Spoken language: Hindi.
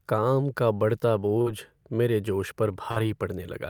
काम का बढ़ता बोझ मेरे जोश पर भारी पड़ने लगा